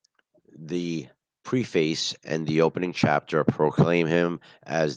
The preface and the opening chapter proclaim him as